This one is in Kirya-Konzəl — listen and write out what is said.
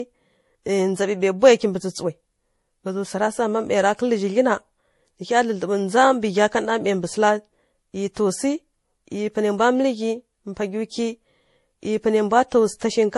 ndza ɓǝbia bway kimbǝ tsǝtsǝwi, ghǝzǝ swara sa ma mai ra kǝlǝ zhidlyi na hya dlǝdlǝɓǝ ndza ka namai mbǝ sǝla, ˈyi taw swi, ˈyi panai mbwa mǝlǝ ghyi, ˈyi mpa gyiw kyi, ˈyi panai mbwa taw s ta